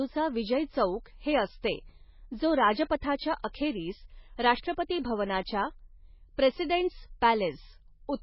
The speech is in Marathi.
बाजूचा विजय चौक हे असते, जो राजपथाच्या अखेरीस, राष्ट्रपती भवनाच्या प्रेसिडेंटस् पॅलेस